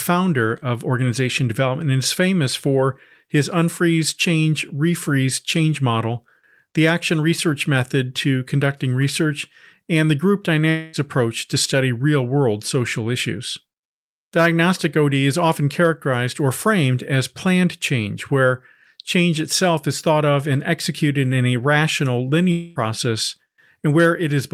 founder of organization development and is famous for his unfreeze, change, refreeze, change model, the action research method to conducting research, and the group dynamics approach to study real world social issues. Diagnostic OD is often characterized or framed as planned change, where change itself is thought of and executed in a rational, linear process and where it is